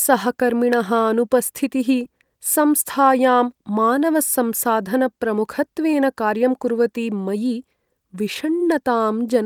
सहकर्मिणः अनुपस्थितिः संस्थायां मानवसंसाधनप्रमुखत्वेन कार्यं कुर्वति मयि विषण्णतां